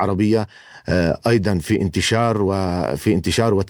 العربيه آه، ايضا في انتشار وفي انتشار